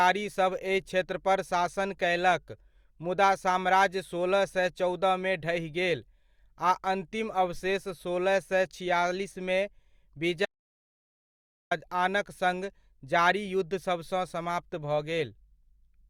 एहि क्षेत्र पर शासन कयलक मुदा साम्राज्य सोलह सए चौदहमे ढहि गेल, आ अन्तिम अवशेष सोलह सए छिआलिसमे बीजापुर आनक सङ्ग जारी युद्धसभसँ समाप्त भऽ गेल।